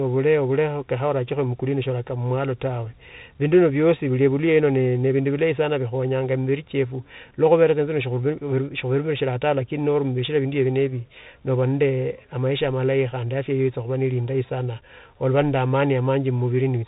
khubele khubule bula ekhora echape mukulini shora kama mwalo tawe. Vindu vino vyosi vili vilinyaino ne ne vindu vulayi sana vinkhonyange mmerichefwu lokhopere shira tawe lakini noru vine vii. Noba ba ninde amaisha amalahi khande fe yesu khupana ilinda sana, khulapanda amani amanji mukirini